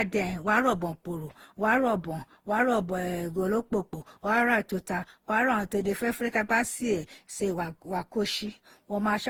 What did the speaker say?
den wo wa ro obon kporo wo wa ne obon, wa ro bon, wo wa ra ogolo kporokporo wo wa ra ututa, wo wa ra urun dede fenefene ti a gba se wo wa ko tsi, wo ma